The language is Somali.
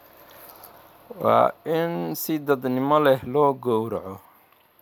Waa in si dadnimo leh loo gawraco.